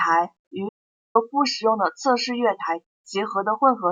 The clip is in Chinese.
台与个不使用的侧式月台结合的混合